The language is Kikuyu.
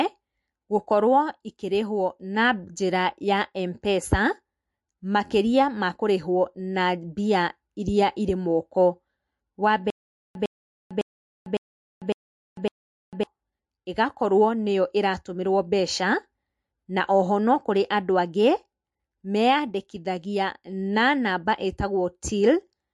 gũkorwo ikĩrĩhwo na njĩra ya M-PESA makĩria makũrĩhwo na mbia iria irĩ moko. Wa mbere ĩgakorwo nĩyo ĩratũmĩrwo mbeca. Na oho, no kũrĩ andũ angĩ meyandĩkithagia na namba ĩtagwo Till